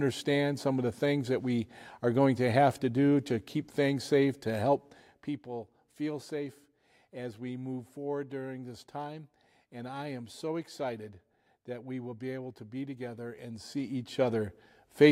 understand some of the things that we are going to have to do to keep things safe, to help people feel safe as we move forward during this time. And I am so excited that we will be able to be together and see each other face